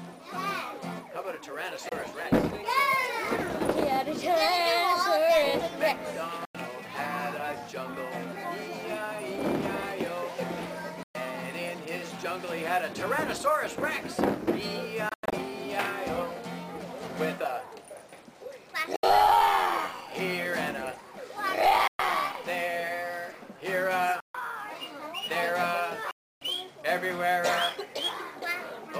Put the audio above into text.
Tyrannosaurus Rex. Yeah, the Tyrannosaurus Rex. MacDonald had a jungle, E-I-E-I-O. And in his jungle he had a Tyrannosaurus Rex, E-I-E-I-O. With a here and a there, here a there a everywhere a